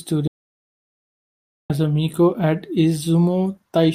student, as a miko at Izumo-taisha.